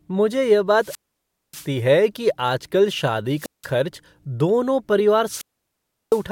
मुझे यह बात है कि आजकल शादी खर्च दोनों परिवार